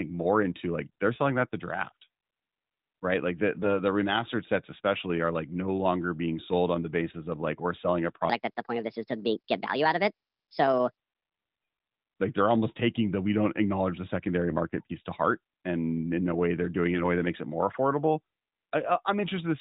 think more into like they're selling that the draft right? Like the, the the remastered sets especially are like no longer being sold on the basis of like we're selling a product that the point of this is to be get value out of it. So like they're almost taking the we don't acknowledge the secondary market piece to heart and in a way they're doing it in a way that makes it more affordable. I, am interested to